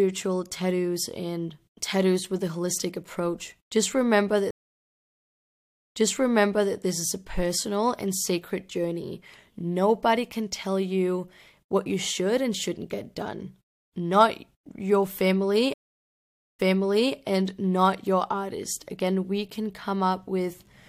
spiritual tattoos and tattoos with a holistic approach. Just remember that this is a personal and sacred journey. Nobody can tell you what you should and shouldn't get done. Not your family and not your artist. Again, we can come up with